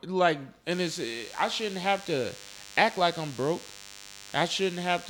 like, and it's I shouldn't have to act like I'm broke. I shouldn't have